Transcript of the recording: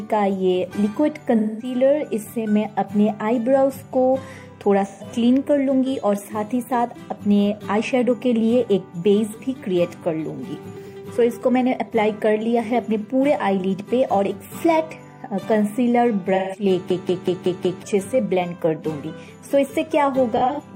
का ये liquid concealer इससे मैं अपने आईब्राउज को थोड़ा क्लीन कर लूँगी और साथ ही साथ अपने आई के लिए एक बेस भी क्रिएट कर लूँगी सो so, इसको मैंने अप्लाई कर लिया है अपने पूरे आई पे और एक फ्लैट कंसीलर ब्रश लेके अच्छे से ब्लेंड कर दूँगी सो so, इससे क्या होगा